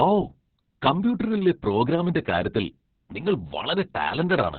Wow ! കമ്പ്യൂട്ടറുകളിലെ പ്രോഗ്രാമിംഗിന്റെ കാര്യത്തിൽ നിങ്ങൾ വളരെ ടാലന്റഡ് ആണ്